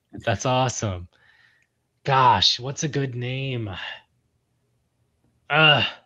that's awesome. Gosh, what's a good name? Uh,